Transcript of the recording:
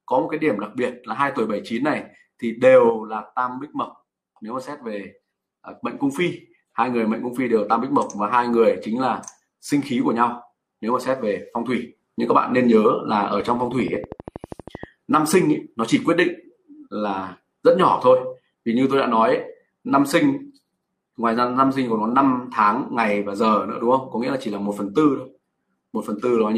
có một cái điểm đặc biệt là hai tuổi 79 này thì đều là tam bích mộc nếu mà xét về bệnh ờ, cung phi hai người mệnh cung phi đều tam bích mộc và hai người chính là sinh khí của nhau nếu mà xét về phong thủy nhưng các bạn nên nhớ là ở trong phong thủy ấy, năm sinh ấy, nó chỉ quyết định là rất nhỏ thôi vì như tôi đã nói ấy, năm sinh ngoài ra năm sinh của nó năm tháng ngày và giờ nữa đúng không có nghĩa là chỉ là một phần tư thôi một phần tư là bao